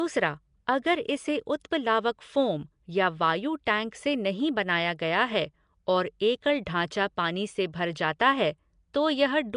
दूसरा, अगर इसे उत्प्लावक फ़ोम या वायु टैंक से नहीं बनाया गया है, और एकल ढाँचा पानी से भर जाता है, तो यह